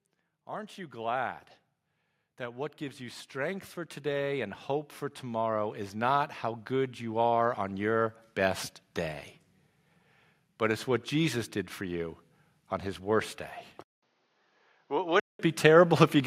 Aren't you glad that what gives you strength for today and hope for tomorrow is not how good you are on your best day, but it's what Jesus did for you on his worst day? Wouldn't it be terrible if you